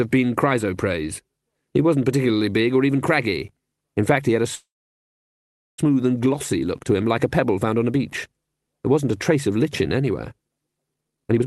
have been Chrysoprase. He wasn't particularly big or even craggy. In fact, he had a smooth and glossy look to him, like a pebble found on a beach. There wasn't a trace of lichen anywhere. And he was